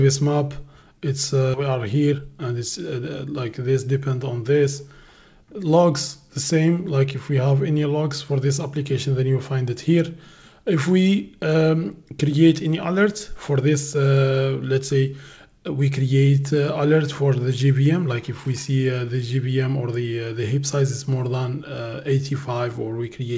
map it's uh, we are here and it's uh, uh, like this depend on this logs the same like if we have any logs for this application then you find it here if we um, create any alert for this uh, let's say we create uh, alert for the JVM like if we see uh, the JVM or the uh, the heap size is more than uh, 85 or we create